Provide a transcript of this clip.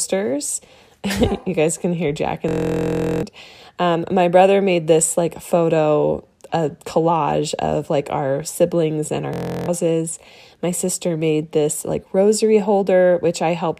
coasters you guys can hear jack in um, my brother made this like photo a collage of like our siblings and our spouses. My sister made this like rosary holder, which I helped